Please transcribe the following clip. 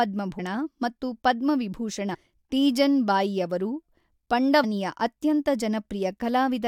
ಪದ್ಮಭೂಷಣ ಮತ್ತು ಪದ್ಮವಿಭೂಷಣ ತೀಜನ್ ಬಾಯಿಯವರು ಪಂಡವಾನಿಯ ಅತ್ಯಂತ ಜನಪ್ರಿಯ